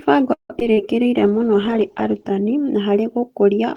mĩbango ĩrerekeire mũno harĩ arutani na harĩ gũkũria